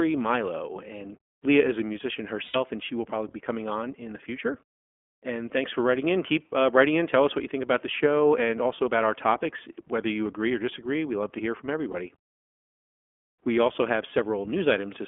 Milo. And Leah is a musician herself, and she will probably be coming on in the future. And thanks for writing in. Keep uh, writing in. Tell us what you think about the show and also about our topics, whether you agree or disagree. We love to hear from everybody. We also have several news items this